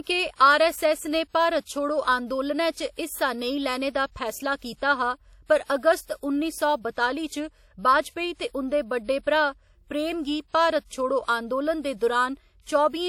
के आरऐस्सऐस्स ने भारत छोड़ो आंदोलनै च हिस्सा नेईं लैने दा फैसला कीता हा, पर अगस्त उन्नी सौ बताली च वाजपेयी ते उं'दे बड्डे भ्रा प्रेम गी भारत छोड़ो आंदोलन दे दुरान चौबियें